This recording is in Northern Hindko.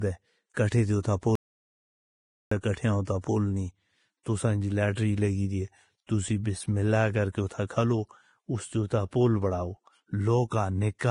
دے۔ قضا دے اُتے کوئی کرے تے وی اُتے نہیں، تو سند پا کرے تے وی اُتے نہیں، تو ربّ دے بس خالقِ طاقت۔ اس تے تاں پل بدلݨ، لوکاں دے